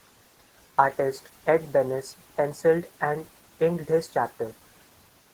Artist Ed Benes pencilled and inked his chapter.